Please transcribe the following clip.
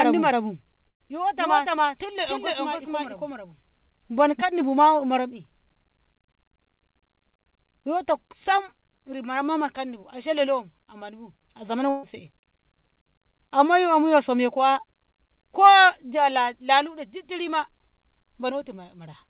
andi marabu yotoma tin le'ankosima iko marabu bono kanni buma amarabi yoto sam rig mamaye man kanni a ishe lolo manbu zamna wanse amma yomu yo somku ai ko la luɗe tittirima manoti mara